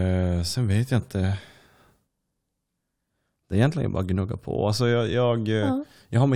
sen vet jag inte. Det är egentligen bara att gnugga på. Alltså jag, jag, eh, ja. jag har mitt